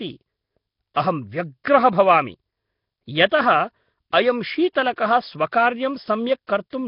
अहं व्यग्रः भवामि यतः अयं शीतलकः स्वकार्यं सम्यक् कर्तुं